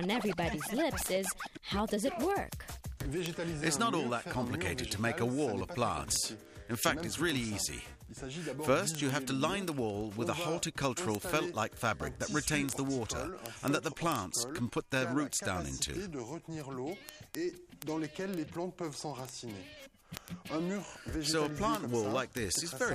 on everybody's lips is how does it work? It's not all that complicated to make a wall of plants. In fact, it's really easy. First, you have to line the wall with a horticultural felt-like fabric that retains the water and that the plants can put their roots down into. So a plant wall like this is very